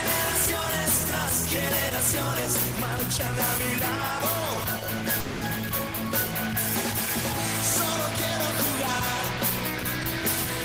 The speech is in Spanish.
Marcha Navidad a